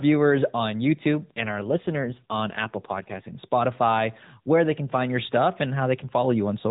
viewers on YouTube and our listeners on Apple Podcasts and Spotify where they can find your stuff and how they can follow you on